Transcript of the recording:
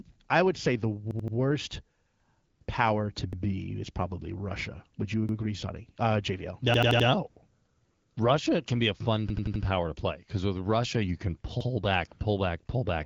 I would say the worst power to be is probably Russia. Would you agree, Sonny? Uh, JVL? No, Russia can be a fun power to play because with Russia you can pull back, pull back, pull back,